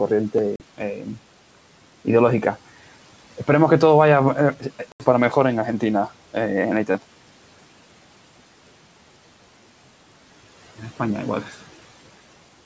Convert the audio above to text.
corriente eh, ideológica. Esperemos que todo vaya eh, para mejor en Argentina, eh, en Haití. En España igual.